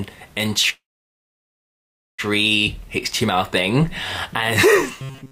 entry HTML thing, and